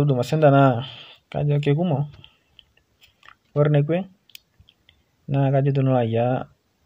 huduma centre naa kajo kikumok. Ore enekwe naa kajo ilo ayaunye